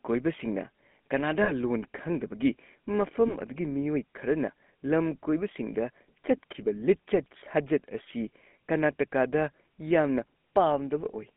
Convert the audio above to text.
ꯂꯝꯀꯣꯏꯕꯁꯤꯡꯅ ꯀꯟꯅꯗꯥ ꯂꯣꯟ ꯈꯪꯗꯕꯒꯤ ꯃꯐꯝ ꯑꯗꯨꯒꯤ ꯃꯤꯑꯣꯏ ꯈꯔꯅ ꯂꯝꯀꯣꯏꯕꯁꯤꯡꯗ ꯆꯠꯈꯤꯕ ꯂꯤꯆꯠ- ꯁꯥꯖꯠ ꯑꯁꯤ ꯀꯔꯅꯥꯇꯀꯥꯗ ꯌꯥꯝꯅ ꯄꯥꯝꯗꯕ ꯑꯣꯏ ꯫